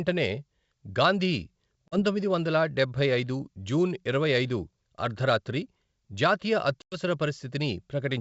వెంటనే, గాంధీ పంతొమ్మిది వందల డబ్బై ఐదు జూన్ ఇరవై ఐదు అర్ధరాత్రి జాతీయ అత్యవసర పరిస్థితిని ప్రకటించారు.